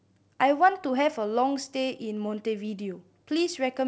I want to have a long stay in Montevideo please recommend